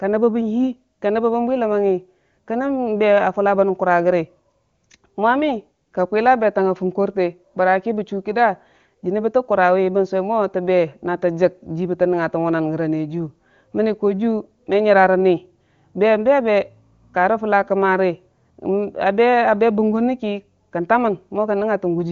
ka nabban bwi amangngi ka nabban hii kanan be fula kura janni gare, mwami ka kweila betan nga a fungorte baraki ba chudaa janni ta kinrai ban suwe mota berage nata nangna tan wunang gara kojiyu, manni kojiiyu me ni be n'be be kara filla ka mari a be bingora nagki kan tamman mo kan nangngatan guji